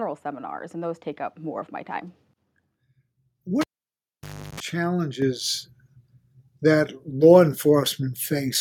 seminars, and those take up more of my time. What challenges that law enforcement face